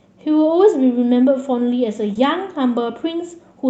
he will always be remembered fondly as a young humble prince who